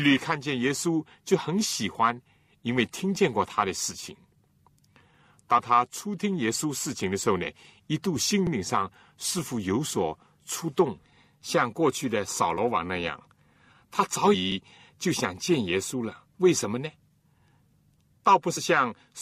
律看见耶稣就很喜欢，因为听见过他的事情。当他初听耶稣事情的时候呢，一度心灵上似乎有所触动，像过去的扫罗王那样，他早已就想见耶稣了。为什么呢？倒不是像